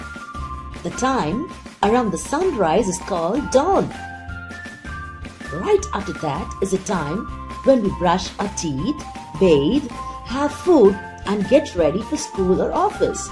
The time around the sunrise is called dawn. Right after that is a time when we brush our teeth, bathe, have food and get ready for school or office.